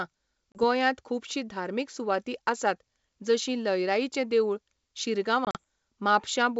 गोंयांत खुबशीं धार्मीक सुवाती आसात जशीं लयराईचें देवूळ, शिरगांवा, म्हापशां